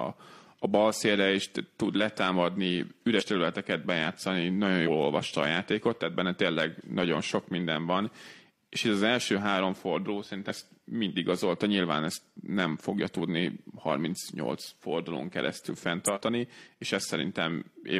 a, a bal szélre is tud letámadni, üres területeket bejátszani, nagyon jól olvasta a játékot, tehát benne tényleg nagyon sok minden van. És ez az első három forduló szerintem ezt mindig igazolta, nyilván ezt nem fogja tudni 38 fordulón keresztül fenntartani, és ez szerintem